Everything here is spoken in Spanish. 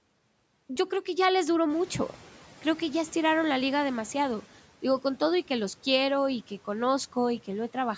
Yo creo que ya les duró mucho. Creo que ya estiraron la liga demasiado. Digo, con todo y que los quiero y que conozco y que lo he